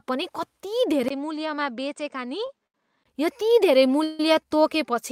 पनि कति धेरै मूल्यमा बेचेका नि? यति धेरै मूल्य तोकेपछि,